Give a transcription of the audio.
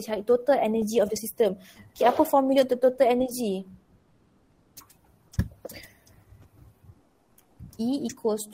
cari total energy of the system. Okay, apa formula untuk total energy? E equals